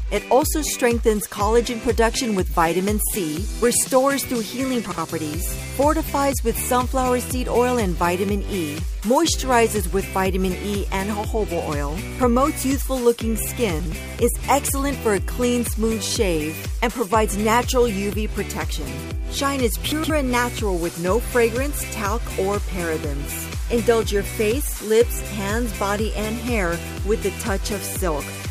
It also strengthens collagen production with vitamin C, restores through healing properties, fortifies with sunflower seed oil and vitamin E, moisturizes with vitamin E and jojoba oil, promotes youthful looking skin, is excellent for a clean, smooth shave, and provides natural UV protection. Shine is pure and natural with no fragrance, talc, or parabens. Indulge your face, lips, hands, body, and hair with the touch of silk